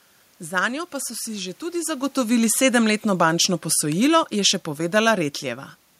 Zanjo pa so si že tudi zagotovili sedemletno bančno posojilo, je še povedala Retljeva.